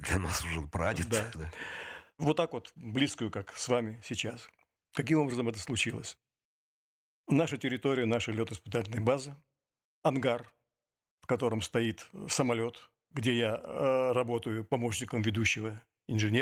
для нас уже прадед. Да. да. Вот так вот, близкую, как с вами сейчас. Каким образом это случилось? Наша территория, наша летоиспытательная база, ангар, в котором стоит самолет, где я э, работаю помощником ведущего инженера